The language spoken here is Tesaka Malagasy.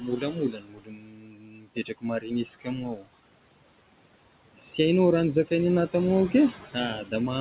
molamola ny olo nipetraka marignesika amignao oh, sy haignao raha nizakainy anahy tamignao ke, ah! Da